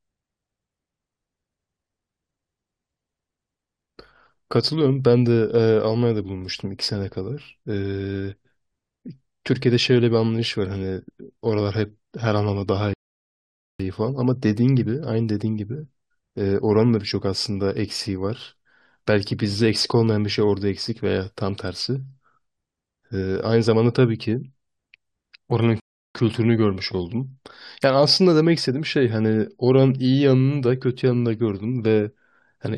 Katılıyorum. Ben de e, Almanya'da bulunmuştum iki sene kadar. Türkiye'de şöyle bir anlayış var hani oralar hep her anlamda daha iyi falan ama dediğin gibi aynı dediğin gibi e, oranın da birçok aslında eksiği var. Belki bizde eksik olmayan bir şey orada eksik veya tam tersi. E, aynı zamanda tabii ki Oranın kültürünü görmüş oldum. Yani aslında demek istediğim şey hani oranın iyi yanını da kötü yanını da gördüm ve hani